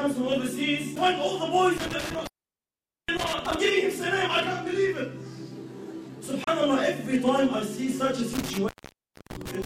comes from overseas find all the boys I'm giving him salam, I can't believe it. SubhanAllah, every time I see such a